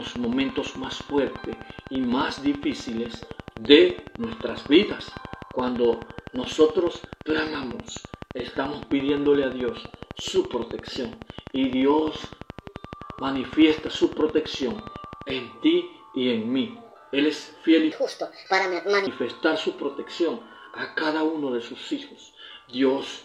los momentos más fuertes y más difíciles de nuestras vidas. Cuando nosotros clamamos, estamos pidiéndole a Dios su protección y Dios manifiesta su protección en ti y en mí él es fiel y justo para manifestar su protección a cada uno de sus hijos. Dios